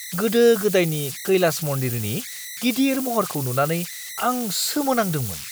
गोदो गोदायनि कैलास मन्दिरनि गिदिर महरखौ नुनानै आं सोमोनांदोंमोन।